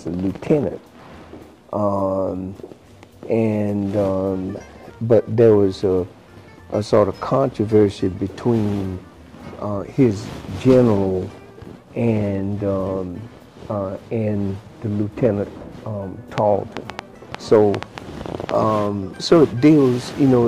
a lieutenant, and um, but there was a, a, sort of controversy between uh, his general and um, uh, and the lieutenant um, So um, so it deals, you know,